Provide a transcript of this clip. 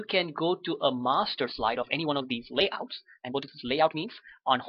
can go to a master slide of any one of these layouts. And what does this layout means? On